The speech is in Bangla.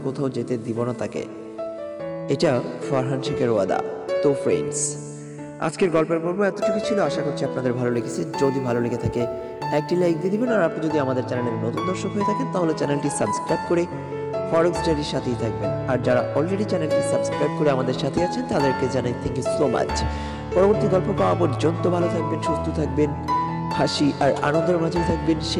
কোথাও যেতে দিব না তাকে এটা ফারহান শেখের ওয়াদা তো ফ্রেন্ডস আজকের গল্পের পর্ব এতটুকু ছিল আশা করছি আপনাদের ভালো লেগেছে যদি ভালো লেগে থাকে একটি লাইক দিয়ে দিবেন আর আপনি যদি আমাদের চ্যানেলের নতুন দর্শক হয়ে থাকেন তাহলে চ্যানেলটি সাবস্ক্রাইব করে ফরক স্টাডির সাথেই থাকবেন আর যারা অলরেডি চ্যানেলটি সাবস্ক্রাইব করে আমাদের সাথে আছেন তাদেরকে জানাই থ্যাংক ইউ সো মাচ পরবর্তী গল্প পাওয়া পর্যন্ত ভালো থাকবেন সুস্থ থাকবেন হাসি আর আনন্দের মাঝে থাকবেন সেই